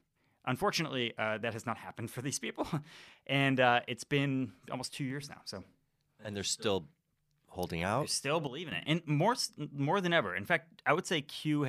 Unfortunately, uh, that has not happened for these people, and uh, it's been almost two years now. So, and they're still holding out. They still believe in it, and more more than ever. In fact, I would say Q